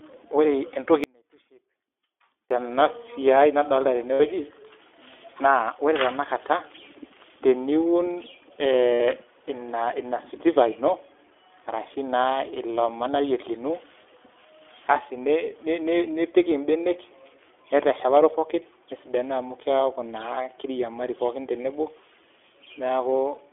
Oore entoki teena siai nadoolta teene wueji naa iyiolo tenakata, teniun iilo siripa lino araki naa iilo manarei liino, nipik imbenek, nesidanu amuu kiaku naa keiriamari pooki tenebo, naa